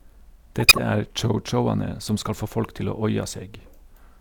Dette er chow-chowane som skal få folk til å oia seg.